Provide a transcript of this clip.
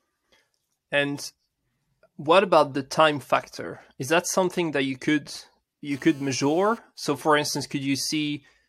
And what about the time factor? Is that something that you could you could measure? So for instance, could you see